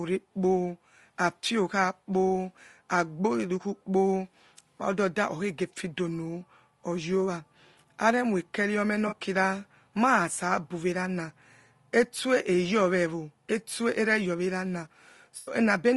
kokorekpo apwokhafo agberuku po ododa okhege fidono yowa aremos kertome nokirs marisa bymerang etso eyiwewo etso eveyowe rang so nabienifeel